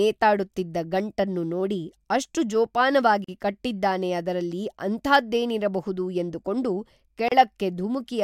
ನೇತಾಡುತ್ತಿದ್ದ ಗಂಟನ್ನು ನೋಡಿ ಅಷ್ಟು ಜೋಪಾನವಾಗಿ ಕಟ್ಟಿದ್ದಾನೆ ಅದರಲ್ಲಿ ಅಂಥಾದ್ದೇನಿರಬಹುದು ಎಂದುಕೊಂಡು ಕೆಳಕ್ಕೆ ಧುಮುಕಿ